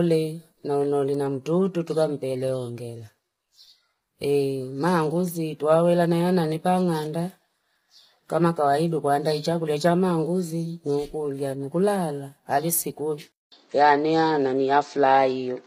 pole, naunoli na mtutu, tukalapele ongele. Eeee, maanguzi, tuawela na yane, nipanganda. Kama kawahibu kuhandaichakulia cha maanguzi, ni ukulia, ni ukulala. Halisikuli. Yane yana, ni afla iyo.